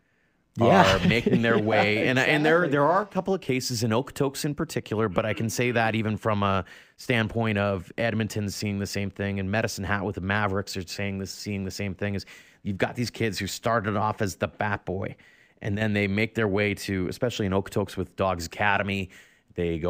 yeah. are making their way. yeah, and exactly. and there there are a couple of cases in Okotoks in particular, but I can say that even from a standpoint of Edmonton seeing the same thing and Medicine Hat with the Mavericks are saying this seeing the same thing is you've got these kids who started off as the bat boy and then they make their way to especially in Okotoks with Dawgs Academy they go